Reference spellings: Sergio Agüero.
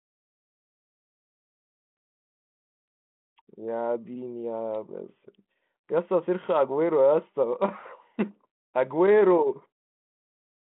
يا دين يا بس يا اسطى سيرخو اجويرو يا اسطى اجويرو